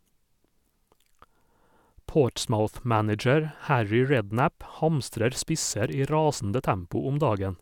Portsmouth-manager Harry Redknapp hamstrer spisser i rasende tempo om dagen.